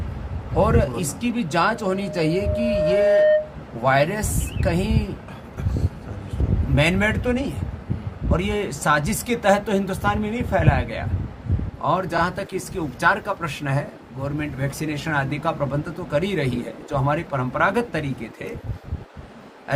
है और इसकी भी जांच होनी चाहिए कि ये वायरस कहीं मैनमेड तो नहीं है और ये साजिश के तहत तो हिंदुस्तान में नहीं फैलाया गया और जहाँ तक इसके उपचार का प्रश्न है गवर्नमेंट वैक्सीनेशन आदि का प्रबंध तो कर ही रही है जो हमारे परंपरागत तरीके थे